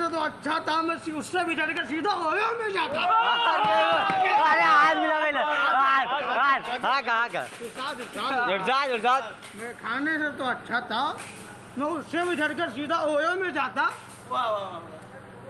से तो अच्छा था मैं उससे भी चढ़ के सीधा हो गया मैं जाता अरे हाथ मिला मिला कहा मैं खाने से तो अच्छा था मैं उससे भी चढ़ कर सीधा हो गया में जाता